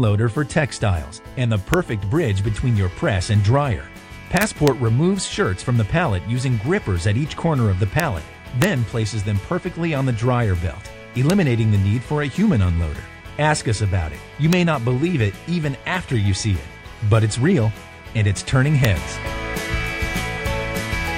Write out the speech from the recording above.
unloader for textiles and the perfect bridge between your press and dryer. Passport removes shirts from the pallet using grippers at each corner of the pallet, then places them perfectly on the dryer belt, eliminating the need for a human unloader. Ask us about it. You may not believe it even after you see it, but it's real and it's turning heads.